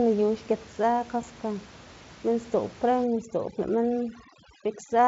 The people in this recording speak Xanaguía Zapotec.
yu zgitzë kasga minn sdzoꞌn premio sdzoꞌb, lëꞌ minn xbigzë